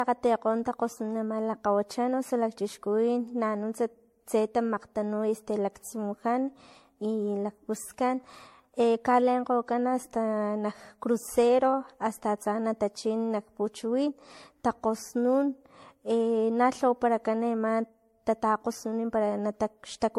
talakgatukgo takgosnu ama lakgawachan o lakchixkuwin nan nunts- tse ta tamakgtanu este laktsumujan i lakpuskan ka leenkgokan hasta nak crucero, hasta atsa na tachin nak puchiwin takgosnun e na lhawaparakan ema tatakgosnun para